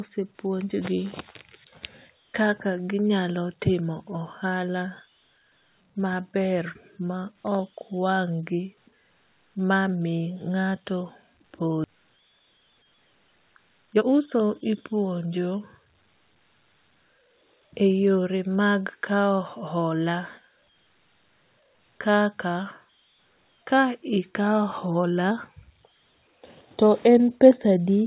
osepuonj gi kaka ginyalo timo ohala maber ma ok wang' gi ma mi ng'ato podhi. Jo uso ipuonjo e yore mag kaw hola kaka ka ikaw hola to en pesa adi